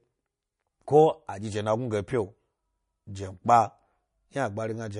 ko aɗyi jena gnu ge e pi’o jekpa, yna agbari gna